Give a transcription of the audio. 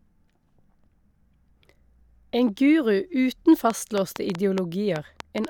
En guru uten fastlåste ideologier, en